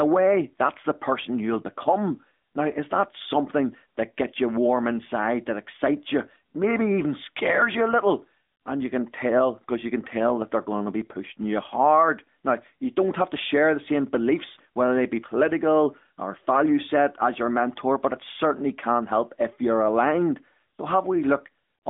a way, that's the person you'll become. Now, is that something that gets you warm inside, that excites you, maybe even scares you a little? and you can tell because you can tell that they're going to be pushing you hard. Now, you don't have to share the same beliefs, whether they be political or value set, as your mentor, but it certainly can help if you're aligned. So, have we look